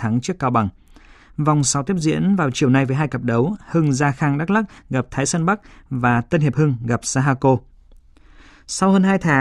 thắng trước Cao Bằng. Vòng 6 tiếp diễn vào chiều nay với hai cặp đấu Hưng Gia Khang Đắk Lắk gặp Thái Sơn Bắc và Tân Hiệp Hưng gặp Sahako. Sau hơn 2 tháng